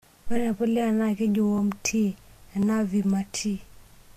Ore enapulia naa kejii 'worm tea' enaa 'vermi tea'.